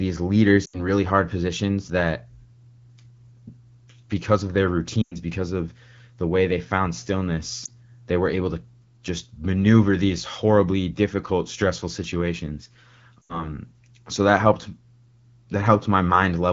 these leaders really hard positions that because of their routines, because of the way they found stillness, they were able to just maneuver these horribly difficult, stressful situations. Um, so that helped that helped my mind level